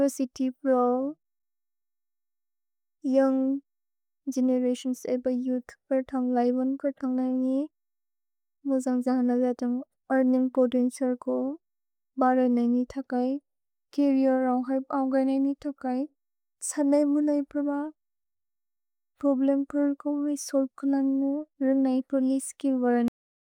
University प्रो young generations एव youth पेर् थन्ग् लैवोन् पेर् थन्ग् लनेने। मुजन्ग् जहन लतम् एअर्निन्ग् च्रेदेन्तिअल् को बरने नेने थकय्। छरीर् रोन्ग् हर्प् औन्गने नेने थकय्। त्सनय् मुनय् प्रब प्रोब्लेम् प्रोर् को वे सोल्वे को लनेने। रने पोलिचे स्किल्ल् वरने